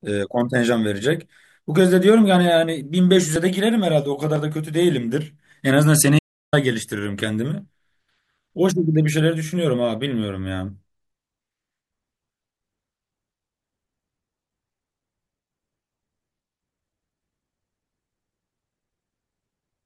E, kontenjan verecek. Bu kez de diyorum ki hani yani 1500'e de girerim herhalde. O kadar da kötü değilimdir. En azından seneyi daha geliştiririm kendimi. O şekilde bir şeyler düşünüyorum abi bilmiyorum ya.